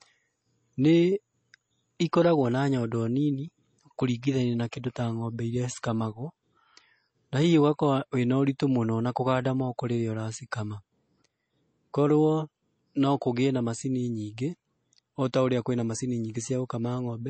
Nĩ ikoragwo na nyondo nini kũringithania na kĩndũ ta ng'ombe irĩa cikamagwo na hihi ũgakora wĩ na ũritũ mũno na kũganda moko rĩrĩa ũracikama. Korwo no kũgĩe na macini nyingĩ o ta ũrĩa kwĩ na macini nyingĩ cia gũkama ng'ombe,